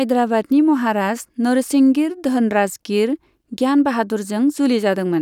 हायद्राबादनि महाराज नरसिंगिर धनराजगीर ज्ञान बाहादुरजों जुलि जादोंमोन।